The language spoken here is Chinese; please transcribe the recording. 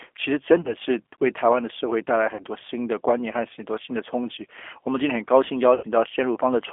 其实真是为台湾的社会带来很多新的观念和许多新的冲击。我们今天很高兴邀到鲜乳方的创